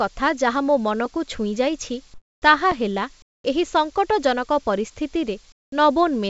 କଥା ଯାହା ମୋ' ମନକୁ ଛୁଇଁଯାଇଛି, ତାହାହେଲା ଏହି ସଂକଟଜନକ ପରିସ୍ଥିତିରେ ନବୋନ୍ମେଷ